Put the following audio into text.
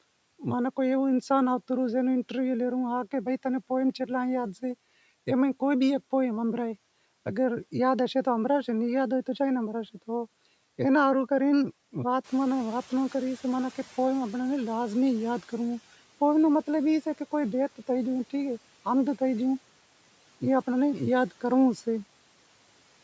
مانڑو تمارو انٹرویو لے کہ بھائی تمیں کتا پوئیم یاد سے اے میں کوئی بھی ہیک پوئیم ہنبھڑائو، اگر یاد ہوشے تو ہنبھڑاشے نیں یاد ہوشے تو چائیں ہنبھڑاشاں، اینا ہاروں آپاں نیں لامی یاد کنرنڑو سئے